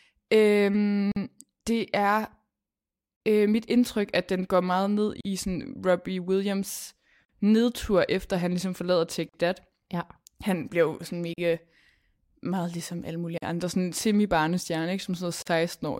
Øh, det er øh, mit indtryk, at den går meget ned i sådan Robbie Williams nedtur, efter han ligesom forlader Take That. Ja. Han blev sådan mega meget ligesom alle mulige andre, sådan semi-barnestjerne, ikke? som sådan noget 16-årig